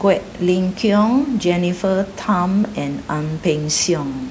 Quek Ling Kiong Jennifer Tham and Ang Peng Siong